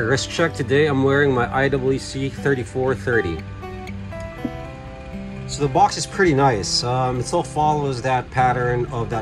wrist check. Today I'm wearing my IWC 3430. So the box is pretty nice. Um, it still follows that pattern of that